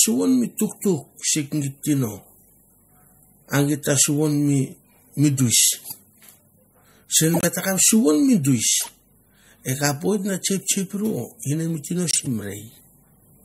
suvon mi tuktuk si ke geit tino. A geit ta suvon mi duis, sen va e takap suvon mi duis, e kep oit na tsep tsep ra ne mi tino sim rei